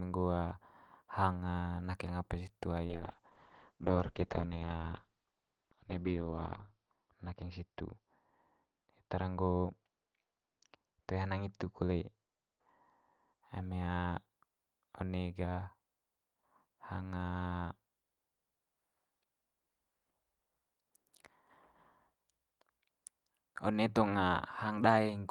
nggo hang nakeng apa situ ai do'r keta one one beo nakeng situ. Itu tara nggo toe hanang itu kole eme one gah hang one tong hang daeng